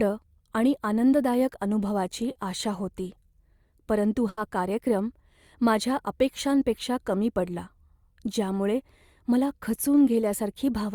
आणि आनंददायक अनुभवाची आशा होती, परंतु हा कार्यक्रम माझ्या अपेक्षांपेक्षा कमी पडला, ज्यामुळे मला खचून गेल्यासारखी